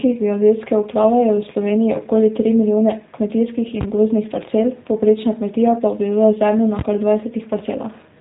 geodetske uprave je v Sloveniji okoli tri milijone kmetijskih in gozdnih parcel, povprečna kmetija pa obdeluje zemljo na kar dvajsetih parcelah.